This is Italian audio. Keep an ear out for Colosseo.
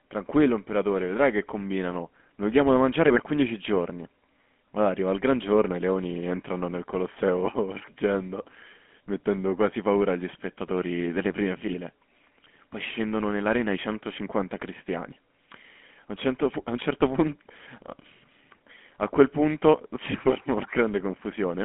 Tranquillo, imperatore, vedrai che combinano. Noi diamo da mangiare per 15 giorni. Allora arriva il gran giorno e i leoni entrano nel Colosseo ruggendo, mettendo quasi paura agli spettatori delle prime file. Poi scendono nell'arena i 150 cristiani. A un, cento pu- a un certo punto a a quel punto si forma una grande confusione.